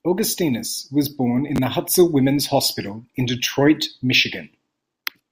Augustinus was born in the Hutzel Women's Hospital in Detroit, Michigan.